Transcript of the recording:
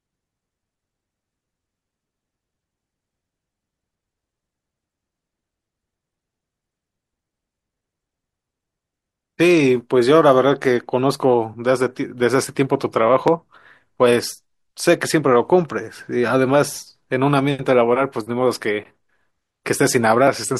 Sí, pues yo la verdad que conozco desde, ti- desde hace tiempo tu trabajo, pues sé que siempre lo cumples. Y además, en un ambiente laboral, pues ni modo es que, que estés sin hablar, si estés